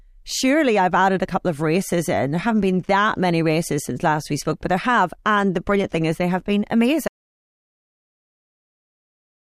surely I've added a couple of races in. There haven't been that many races since last we spoke, but there have. And the brilliant thing is they have been amazing.